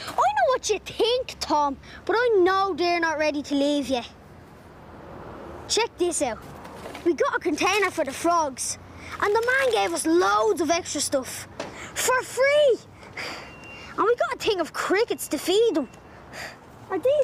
I know what you think, Tom, but I know they're not ready to leave yet. Check this out. We got a container for the frogs, and the man gave us loads of extra stuff for free. And we got a thing of crickets to feed them. Are these